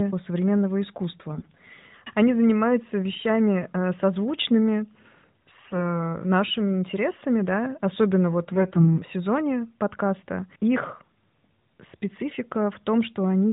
современного искусства. Они занимаются вещами э, созвучными с э, нашими интересами, да, особенно вот в этом сезоне подкаста. Их специфика в том, что они